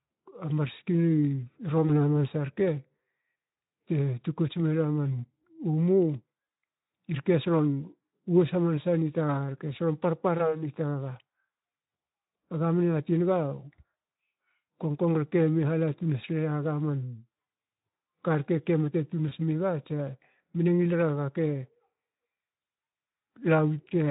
mar ski romana hamansa rke te tukots mera man umu. irke solon worse hamansa ni tagaga rke solon parpara tagaga. Aga mne yatin naga kongkong rke hala tun nas riyaga man karke ke mte tun nasmi ga tse mne ngilera gake lawu ke